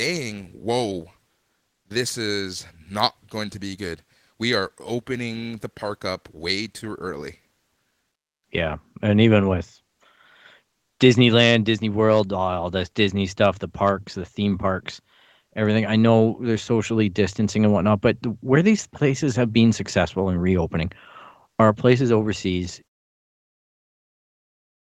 saying, whoa, this is not going to be good. We are opening the park up way too early. Yeah. And even with Disneyland, Disney World, all this Disney stuff, the parks, the theme parks, everything. I know they're socially distancing and whatnot, but where these places have been successful in reopening are places overseas in, you know,